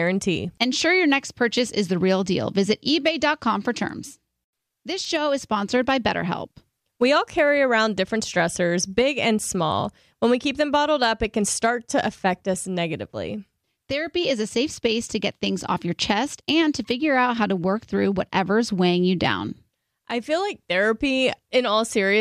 Guarantee. Ensure your next purchase is the real deal. Visit eBay.com for terms. This show is sponsored by BetterHelp. We all carry around different stressors, big and small. When we keep them bottled up, it can start to affect us negatively. Therapy is a safe space to get things off your chest and to figure out how to work through whatever's weighing you down. I feel like therapy, in all seriousness,